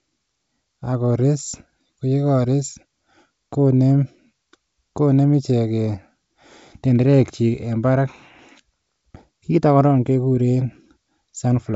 akores AK yekakores konem ichek en tenderek chik en Barak kiiton korong kekuren Cs sunflower